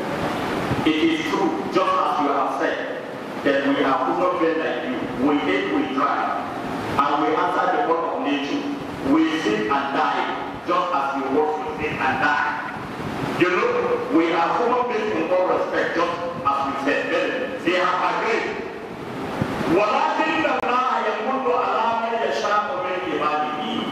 it is true, just as you have said, that we are not men like you. We eat, we drink, and we answer the word of nature. We sin and die, just as you walk with sin and die. You know, we are human beings in all respect. But